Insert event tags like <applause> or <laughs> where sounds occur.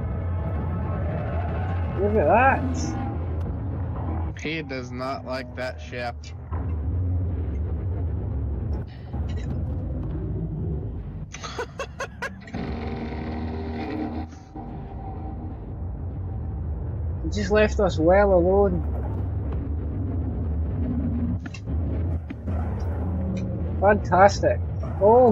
Look at that. He does not like that ship. <laughs> just left us well alone. Fantastic. Oh,